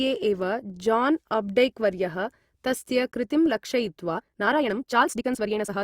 एव, John Updike वर्यः तस्य कृतिं लक्षयित्वा, नारायणं चार्ल्स् डिकन्स् वर्येण सह